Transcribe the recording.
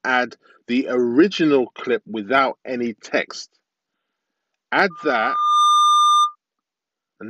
add the original clip without any text add that, and